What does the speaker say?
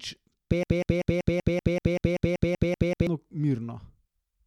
manj mirno.